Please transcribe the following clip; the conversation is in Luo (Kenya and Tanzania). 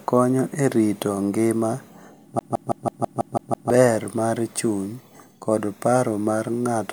konyo e rito ngima maber mar chuny kod paro mar ng’ato